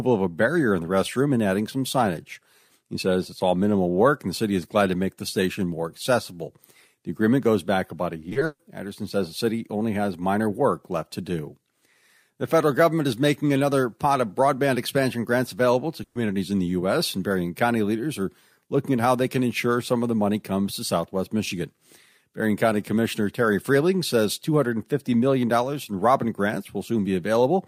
of a barrier in the restroom, and adding some signage. He says it's all minimal work and the city is glad to make the station more accessible. The agreement goes back about a year. Anderson says the city only has minor work left to do. The federal government is making another pot of broadband expansion grants available to communities in the U.S., and Berrien County leaders are looking at how they can ensure some of the money comes to Southwest Michigan. Berrien County Commissioner Terry Freeling says $250 million in Robin grants will soon be available,